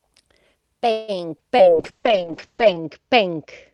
Penk, penk, penk, penk, penk!